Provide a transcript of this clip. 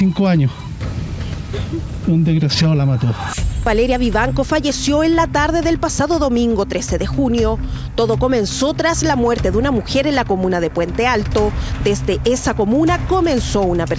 años. Un desgraciado la mató. Valeria Vivanco falleció en la tarde del pasado domingo 13 de junio. Todo comenzó tras la muerte de una mujer en la comuna de Puente Alto. Desde esa comuna comenzó una